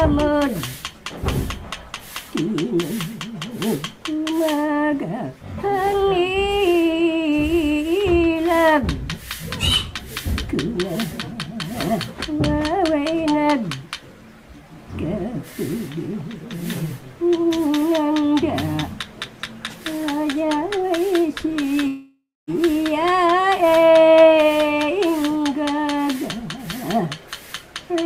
Umaga.